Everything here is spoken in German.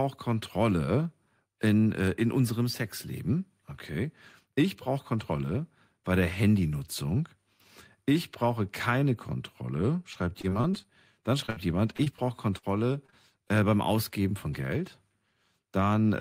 brauche Kontrolle in, äh, in unserem Sexleben. Okay. Ich brauche Kontrolle bei der Handynutzung. Ich brauche keine Kontrolle, schreibt jemand. Dann schreibt jemand, ich brauche Kontrolle äh, beim Ausgeben von Geld. Dann,